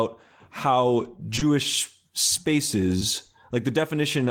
how Jewish spaces like the definition